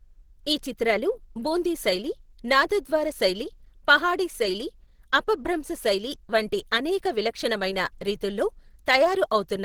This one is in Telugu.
ఈ చిత్రాలు బూందీ శైలి, నాథద్వార శైలి, పహాడీ శైలి, అపభ్రంశ శైలి వంటి అనేక విలక్షణమైన రీతుల్లో తయారు అవుతున్నాయి.